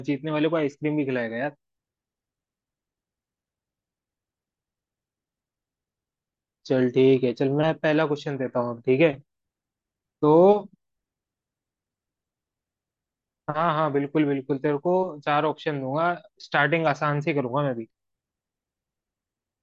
जीतने वाले को आइसक्रीम भी खिलाएगा यार चल ठीक है चल मैं पहला क्वेश्चन देता हूँ अब ठीक है तो हाँ हाँ बिल्कुल बिल्कुल तेरे को चार ऑप्शन दूंगा स्टार्टिंग आसान से करूंगा मैं भी